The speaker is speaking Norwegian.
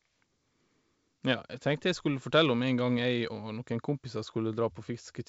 Ja, jeg tenkte jeg skulle fortelle om en gang jeg og noen kompiser skulle dra på fisketur.